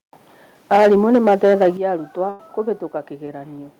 Arimũ nĩmateithagĩa aruto kũhĩtũka kĩgeranio